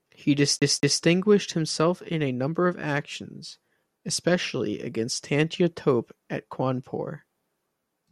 He distinguished himself in a number of actions, especially against Tantya Tope at Cawnpore.